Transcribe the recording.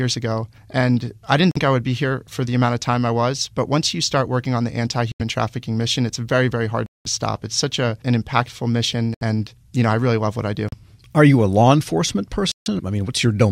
years ago. And I didn't think I would be here for the amount of time I was. But once you start working on the anti-human trafficking mission, it's very, very hard to stop. It's such a, an impactful mission, and you know I really love what I do. Are you a law enforcement person? I mean, what's your